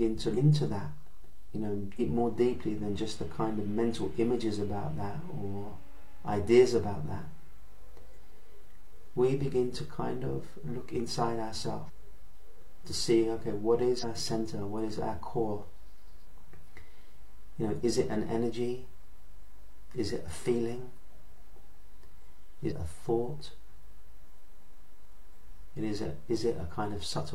to into that, you know, deep, more deeply than just the kind of mental images about that or ideas about that, we begin to kind of look inside ourselves to see okay what is our center what is our core you know is it an energy is it a feeling is a thought it is a is it a kind of subtle